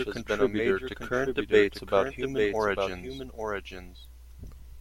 has been a major contributor to current debates about human origins.